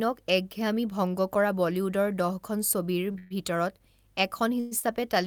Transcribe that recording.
একঘেয়ামি ভংগ কৰা বলীউডৰ দহখন ছবিৰ ভিতৰত এখন হিচাপে